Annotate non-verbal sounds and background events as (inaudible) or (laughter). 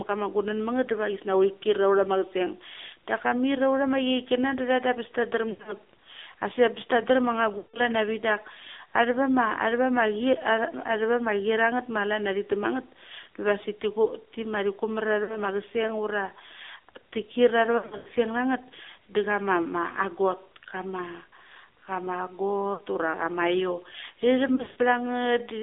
nget da. (unintelligible) lithi kir anthama kseng. Da mir authiakana dacha da bes tatram nangte, asik abes tatram cha authagung klan avik, da (hesitation) chiranget ma tetik mangnet deva sik (hesitation) thikumar athavama seing nanget fa chaima aicho. Da ithithamas pacha nget,